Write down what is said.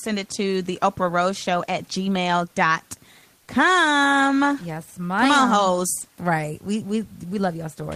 send it to the Oprah Rose Show at gmail.com. Yes, my Come on, hoes. Right. We, we, we love your stories.